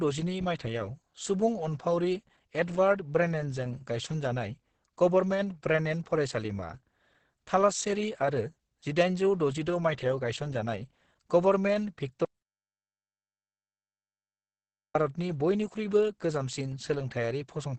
मायथाइयाव सुबुं अनफावरि एडवार्ड ब्रेननजों गायसनजानाय गभर्नमेन्ट ब्रेनन फरायसालिमा, थालास्सेरी आरो 1866 मायथाइयाव गायसनजानाय गभर्नमेन्ट भिक्ट'रिया भारतनि बयनिख्रुयबो गोजामसिन सोलोंथायारि